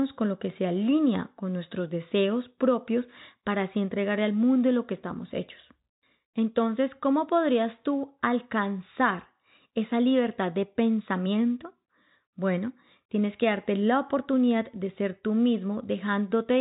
con lo que se alinea con nuestros deseos propios para así entregar al mundo lo que estamos hechos. Entonces, ¿cómo podrías tú alcanzar esa libertad de pensamiento? Bueno, tienes que darte la oportunidad de ser tú mismo, dejándote